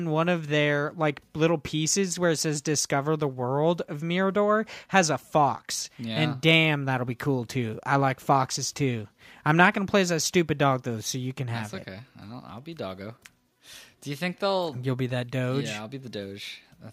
one of their like little pieces where it says discover the world of Mirador has a fox. Yeah. And damn, that'll be cool too. I like foxes too. I'm not going to play as that stupid dog though, so you can have That's it. okay. I'll, I'll be doggo. Do you think they'll? You'll be that Doge. Yeah, I'll be the Doge.